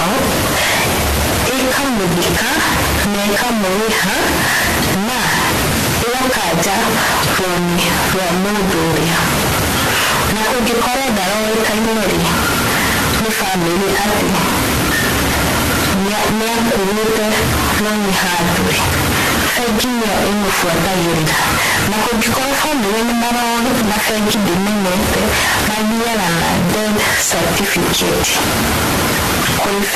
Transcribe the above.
ĩkamũthika na ĩkamũrĩha na ĩgakanja rũni rwa mũndũ ũrĩa. Na kũngĩkorwo ndaroĩkaine rĩ nĩ famĩlĩ atĩ nĩ akuuĩte rũni handũ rĩ, bengi nĩyo ĩmũbuatagĩrĩra. Na kũngĩkorwo famĩlĩ nĩ maroĩ na bengi ndĩmenyete, mathiaga na death certificate kũrĩ